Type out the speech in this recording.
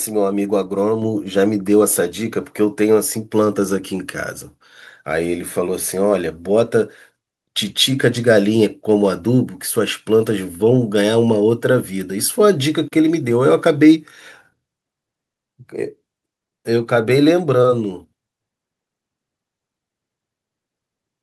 meu amigo agrônomo já me deu essa dica porque eu tenho assim plantas aqui em casa. Aí ele falou assim: "Olha, bota titica de galinha como adubo que suas plantas vão ganhar uma outra vida". Isso foi uma dica que ele me deu. Eu acabei eu acabei lembrando.